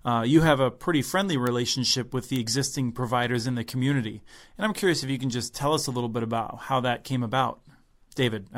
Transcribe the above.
uh, you have a pretty friendly relationship with the existing providers in the community. And I'm curious if you can just tell us a little bit about how that came about. David, I